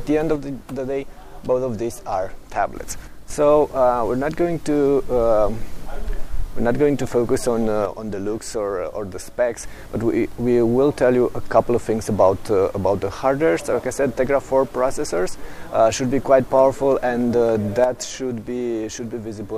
the end of the, the day, both of these are tablets. So uh, we're not going to um, we're not going to focus on uh, on the looks or uh, or the specs, but we we will tell you a couple of things about about the hardware. So like I said, Tegra 4 processors should be quite powerful, and that should be should be visible